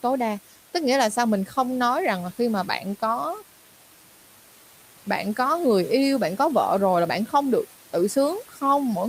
tối đa tức nghĩa là sao mình không nói rằng là khi mà bạn có bạn có người yêu bạn có vợ rồi là bạn không được tự sướng không mỗi